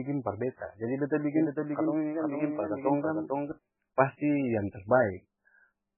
biking par beta jadi beta biking, katong ini kan par katong kan pasti yang terbaik,